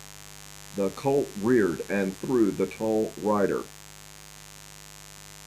The colt reared and threw the tall rider.